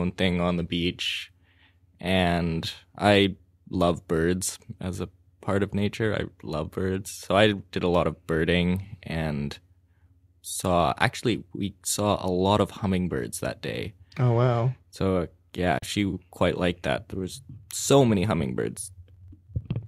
own thing on the beach. And I love birds as a part of nature. I love birds. So I did a lot of birding and saw, actually, we saw a lot of hummingbirds that day. Oh, wow. So yeah, she quite liked that. There was so many hummingbirds.